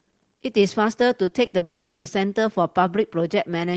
it is faster to take the Centre for Public Project